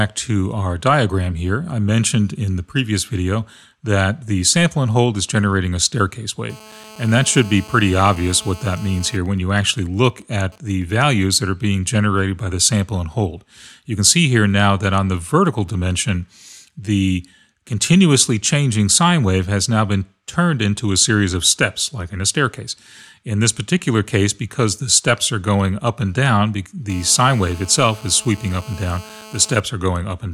back to our diagram here, I mentioned in the previous video that the sample and hold is generating a staircase wave. And that should be pretty obvious what that means here when you actually look at the values that are being generated by the sample and hold. You can see here now that on the vertical dimension, the continuously changing sine wave has now been turned into a series of steps, like in a staircase. In this particular case, because the steps are going up and down, the sine wave itself is sweeping up and down, the steps are going up and